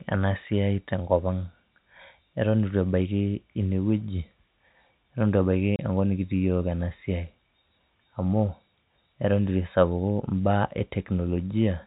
ena siai te nkopang eton itu ebaiki ine wueji . eton itu ebaiki enkop nikitii yiook ena siai , amu eton itu esapuku imbaa e teknolojia